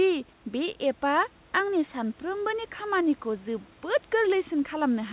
दि बे एपआ आंनि सानफ्रोम्बोनि खामानिखौ जोबोद गोरलैसिन खालामनो